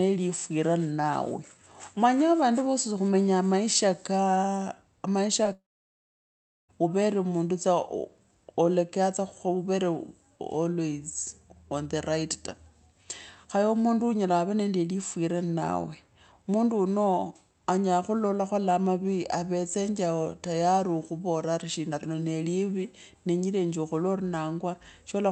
lifwira nnawe omanye vandu vosi sikhumenyanga maisha kali kaa, maisha uveretsa mundu waa olekeyanza ori okhu avere always on the right ta. Khaye ove nende mundu unyala khuve nelifwira nnawe, mundu uneo anyala kulola olakholanga amavii avetsenje yao tayari khuvoora arishina lino nee livi, nenyirenje okhole ori nangwa,